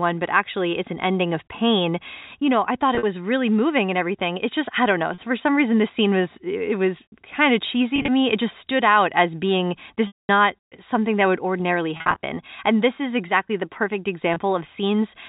but actually it's an ending of pain, you know, I thought it was really moving and everything. It's just, I don't know. So For some reason, this scene was, it was kind of cheesy to me. It just stood out as being, this not something that would ordinarily happen. And this is exactly the perfect example of scenes